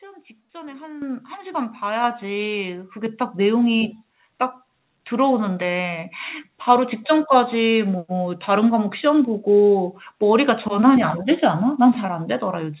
시험 직전에 한, 한 시간 봐야지 그게 딱 내용이 딱 들어오는데 바로 직전까지 뭐 다른 과목 시험 보고 머리가 전환이 안 되지 않아? 난 잘 안 되더라, 요즘.